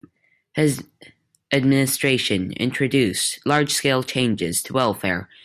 His administration introduced large-scale changes to welfare,